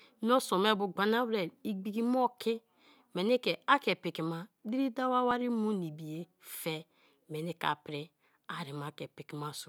mie o sum me bu gbana were igbiki me oki meni ke ake piki ma diri dawo wari mu na ibi-e fe meni ke pri ari ma ke piki ma so